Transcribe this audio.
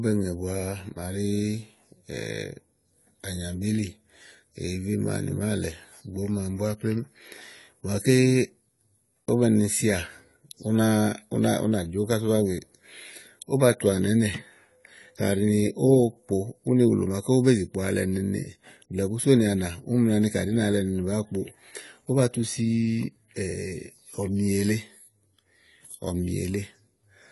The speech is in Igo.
be ŋe bua màa ɖí ànyàmbílì, gbòóma yìívíma nì máàlɛ, gbóòma mi búá plèmù igbɔké ówó beni sìà, ù nàjò kása ówó báa ŋè, ówó ba tu wanìà ínɛ̀ úni ówó kpo wúléè ówo bé zì kpo alɛ nèene blɛ́ɛ kayi bùú sonìà wanìà úni ɖi alɛ nèene bàáa kpo ówó ba tu si ɔ̀mì èle, ɔ̀mi èle